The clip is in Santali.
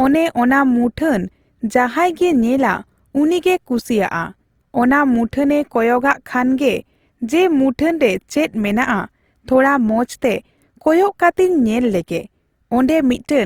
ᱚᱱᱮ ᱚᱱᱟ ᱢᱩᱴᱷᱟᱹᱱ ᱡᱟᱦᱟᱸᱭ ᱜᱮ ᱧᱮᱞᱟ ᱩᱱᱤᱜᱮ ᱠᱩᱥᱤᱣᱟᱜᱼᱟ ᱾ ᱚᱱᱟ ᱢᱩᱴᱷᱟᱹᱱᱮ ᱠᱚᱭᱚᱜ ᱟᱜ ᱠᱷᱟᱱ ᱜᱮ ᱡᱮ ᱢᱩᱴᱷᱟᱹᱱ ᱨᱮ ᱪᱮᱫ ᱢᱮᱱᱟᱜᱼᱟ, ᱛᱷᱚᱲᱟ ᱢᱚᱸᱡᱽ ᱛᱮ ᱠᱚᱭᱚᱜ ᱠᱟᱛᱮᱧ ᱧᱮᱞ ᱞᱮᱜᱮ ᱾ᱚᱸᱰᱮ ᱢᱤᱜᱴᱮᱱ